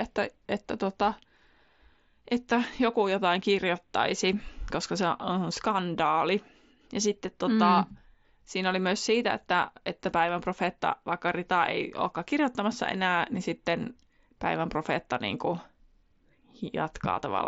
että, että, tota, että joku jotain kirjoittaisi, koska se on skandaali. Ja sitten tota, mm. siinä oli myös siitä, että, että päivän profeetta, vaikka Rita ei olekaan kirjoittamassa enää, niin sitten päivän profeetta niin kuin, jatkaa tavallaan